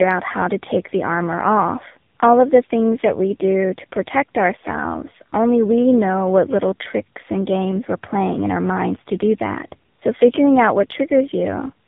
out how to take the armor off. All of the things that we do to protect ourselves, only we know what little tricks and games we're playing in our minds to do that. So, figuring out what triggers you,